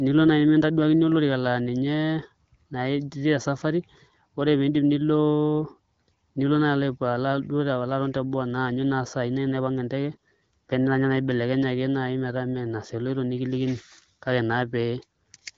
nilo naai mikintaduakini olorika laa ninye naa ijing' tesafari, ore piidip nilo naai alo aton teboo aanyu saai naai naipang' eneteke pee enetaa naai ibelekenye metaa meekure aa tina saa eloito nikilikini kake naa pee